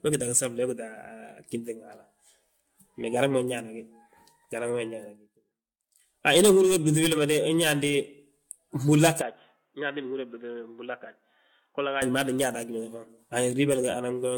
we gita a gisafle, we gita a ginŧin Haala, me garaŋ wi nñaana gi, garaŋ nñaana wi. Hinooni húrni be blúŧini ma de nyaandi mbúlle gaaj, nda antimbi nhúri blúŧi willi ma búllaa ggaj. Golla, gaaj baa ttin yaanti a gi ma fan, anribale ange yooŋ